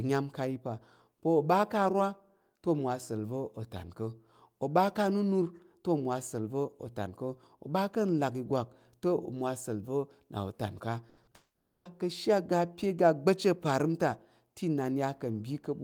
o ɓa ka̱ arwa, o mwo asa̱l va̱ o tán ko, o ɓa ká̱ anunur te o wo asa̱l va̱ o tán ko, te ka̱ ashe apye aga gba̱pchi aparəm ta, te inan yà ka̱ nbi ká̱ ɓu